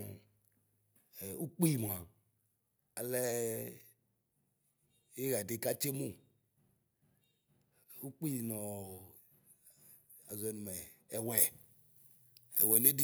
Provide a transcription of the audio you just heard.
ukpi mua alɛɛ yɛdɩ katsemu. Ukpi nɔɔ azɔɛ numɛ ɛwɛ. Ɛwɛ ηedini